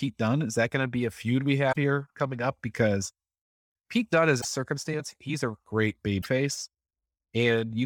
Pete Dunne? Is that going to be a feud we have here coming up? Because Pete Dunne is circumstance. He's a great baby face. And you